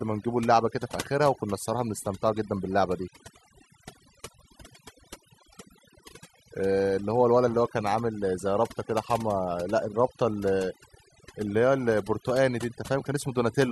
ما نجيبوا اللعبه كده في اخرها وكنا الصراحه بنستمتع جدا باللعبه دي آه، اللي هو الولد اللي هو كان عامل زي رابطة كده حما لا الرابطة اللي اللي هي البرتقاني دي انت فاهم كان اسمه دوناتيلو